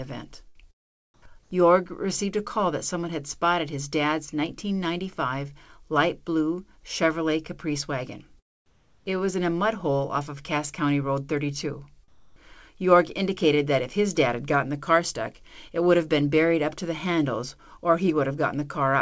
event. Jorg received a call that someone had spotted his dad's 1995 light blue Chevrolet Caprice wagon. It was in a mud hole off of Cass County Road 32. Jorg indicated that if his dad had gotten the car stuck, it would have been buried up to the handles or he would have gotten the car